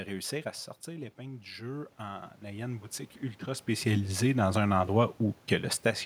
réussir à sortir l'épingle du jeu en ayant une boutique ultra spécialisée dans un endroit où que le stationnement